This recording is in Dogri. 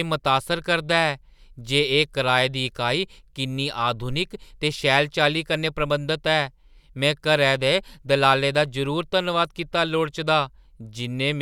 मतासर करदा ऐ जे एह् कराए दी इकाई किन्नी आधुनिक ते शैल चाल्ली कन्नै प्रबंधत ऐ! में घरै दे दलालै दा जरूर धन्नवाद कीता लोड़चदा जिʼन्नै